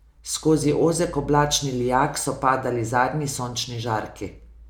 Skozi ozek oblačni lijak so padali zadnji sončni žarki.